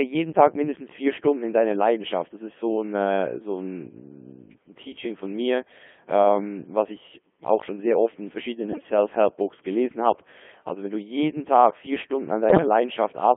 jeden Tag mindestens vier Stunden in deine Leidenschaft. Das ist so ein, äh, so ein Teaching von mir, ähm, was ich auch schon sehr oft in verschiedenen Self-Help-Books gelesen habe. Also wenn du jeden Tag vier Stunden an deiner Leidenschaft